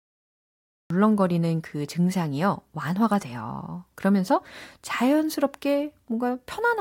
울렁거리는 그 증상이요. 완화가 돼요. 그러면서 자연스럽게 뭔가